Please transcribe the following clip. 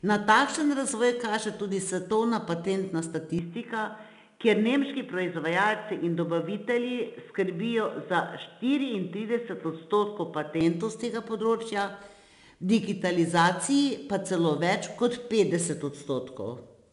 Na takšen razvoj kaže tudi svetovna patentna statistika, kjer nemški proizvajalci in dobavitelji skrbijo za štiriintrideset odstotkov patentov s tega področja, v digitalizaciji pa celo več kot petdeset odstotkov.